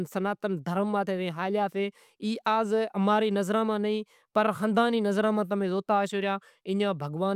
اے کی